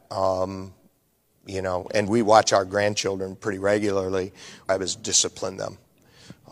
um, you know, and we watch our grandchildren pretty regularly. describe as discipline them.